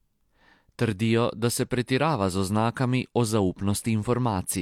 Trdijo, da se pretirava z oznakami o zaupnosti informacij.